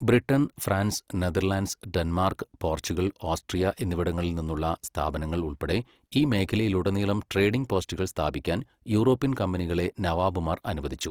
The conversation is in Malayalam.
Britain, France, Netherlands, Denmark, Portugal, Austria എന്നിവിടങ്ങളിൽ നിന്നുള്ള സ്ഥാപനങ്ങൾ ഉൾപ്പെടെ ഈ മേഖലയിലുടനീളം ട്രേഡിംഗ് പോസ്റ്റുകൾ സ്ഥാപിക്കാൻ യൂറോപ്യൻ കമ്പനികളെ നവാബുമാർ അനുവദിച്ചു.